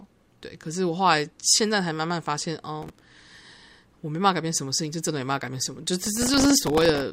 对，可是我后来现在才慢慢发现，哦，我没办法改变什么事情，就真的没办法改变什么。就这，这就是所谓的